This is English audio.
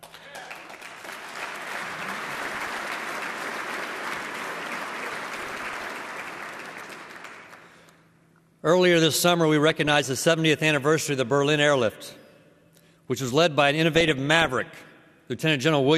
Earlier this summer, we recognized the 70th anniversary of the Berlin airlift, which was led by an innovative maverick, Lieutenant General